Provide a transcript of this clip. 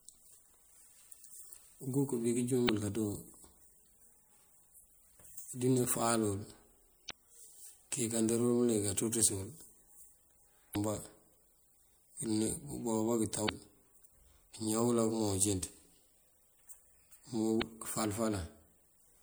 Uguk bí këjúŋ wul kado idune fáal wul këyënkandër wul mëlik kaţuţës wul. mëmbá këdune ubáwu bá këtaw këñaw wul akëma ujënţ këmob këfal falan